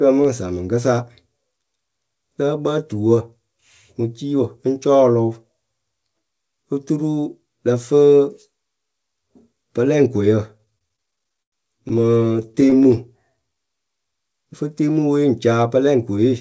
mɨ ŋ saŋ mɨŋkɨsa Lǝ́ǝ kpǝ tuwǝ mɨ ciiwǝ ŋ cɔɔlʊ wɨ, oturu lǝ fǝ pɨlɛŋkoyǝ. mɨ temuu,ŋ fɨ temu we ŋ ca pɨlɛŋko ye